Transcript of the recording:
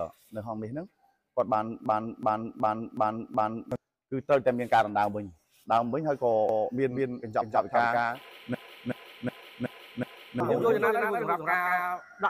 នៅហងមាសហ្នឹងគាត់បានគឺត្រូវតែមានការដណ្ដើមវិញដើមវិញហើយក៏មានកញ្ចប់ថវិកានោយើងយកចំណាត់ដែរគ្រូសម្រាប់ការដាក